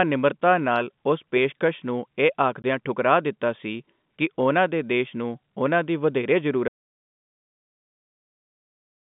ਨਿਮਰਤਾ ਨਾਲ ਉਸ ਪੇਸ਼ਕਸ਼ ਨੂੰ ਇਹ ਆਖਦਿਆਂ ਠੁਕਰਾ ਦਿੱਤਾ ਸੀ ਕਿ ਉਨ੍ਹਾਂ ਦੇ ਦੇਸ਼ ਨੂੰ ਉਨ੍ਹਾਂ ਦੀ ਵਧੇਰੇ ਜ਼ਰੂਰਤ